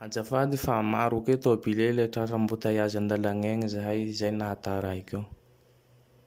Azafady fa maro koa tôbil e,le tratry ambotaiazy an-dalagn'egny zahay. Izay nahataraiky io.